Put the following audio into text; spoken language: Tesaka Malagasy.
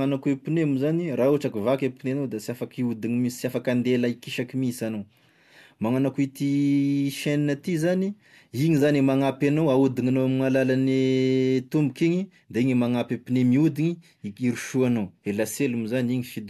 magnano akoa e pneu moa zany, raha ohatra ka vaky e pneu-gnao da sy afaky hiodigny mihinsy sy afaky hande na hikisaky mihinsy anao, magnano akoa ity chaine ty zany, igny zany e magnampy anao ahodignanao amin'alalagn' ny tomboka igny de igny e magnampy e pneu miodigny hig- hirosoanao de lasely moa zany igny